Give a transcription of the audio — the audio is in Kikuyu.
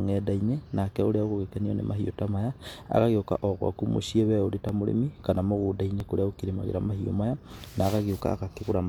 ng'enda-inĩ, nake ũrĩa ũgũgĩkenio nĩ mahiũ ta maya agagĩũka o gwaku mũciĩ wee ũrĩ ta mũrĩmi, kana mũgũnda-inĩ kũrĩa ũkĩrĩmagĩra mahiũ maya. Na agagĩũka agakĩgũra